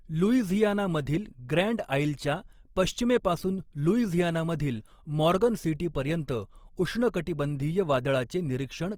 लुईझियानामधील grand आइलच्या पश्चिमेपासून लुईझियानामधील मॉर्गन सिटीपर्यंत उष्णकटिबंधीय वादळाचे निरीक्षण